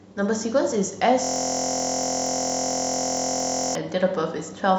number sequence is S and date of birth is twelve